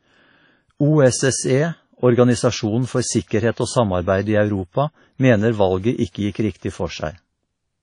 OSSE, Organisasjonen for sikkerhet og samarbeid i Europa, mener valget ikke gikk riktig for seg.